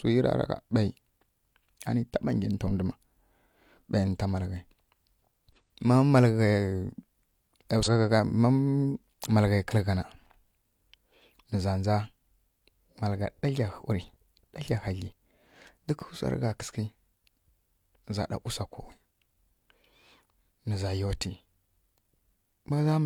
ɓei ani taɓa ngyi ninta ndwima ɓei ninta malǝghi ma malǝghe kǝli ghana nǝza ndza malgha ɗagla whuri ɗagla hagli duk wsa regha sǝghǝ nǝgheza ɗa usako nǝza yoti maza